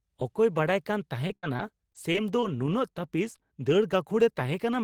ᱚᱠᱚᱭ ᱵᱟᱰᱟᱭᱠᱟᱱ ᱛᱟᱦᱮᱸᱠᱟᱱᱟ ᱥᱮᱢ ᱫᱚ ᱱᱩᱱᱟᱹᱜ ᱛᱟᱹᱯᱤᱫ ᱫᱟᱹᱲ ᱜᱟᱹᱠᱷᱩᱲᱼᱮ ᱛᱟᱦᱮᱸᱠᱟᱱᱟ